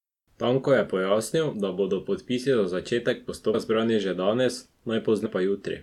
Tanko je pojasnil, da bodo podpisi za začetek postopka zbrani že danes, najpozneje pa jutri.